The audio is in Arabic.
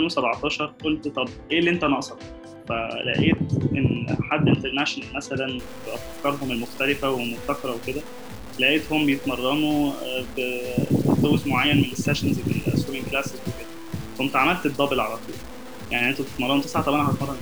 2017 قلت طب ايه اللي انت ناقصك فلقيت ان حد انترناشونال مثلا بافكارهم المختلفه ومبتكره وكده لقيتهم بيتمرنوا آه، بدوس معين من السيشنز بالسويمنج كلاسز وكده قمت عملت الدبل على طول يعني انتوا بتتمرنوا تسعه طب انا هتمرن